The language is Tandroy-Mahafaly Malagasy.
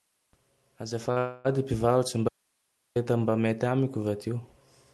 Azafady mpivarotsy mba tiserta mba mety amiko va ty io?